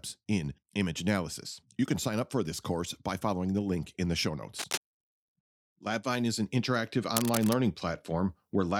in image analysis. You can sign up for this course by following the link in the show notes. LabVine is an interactive online learning platform where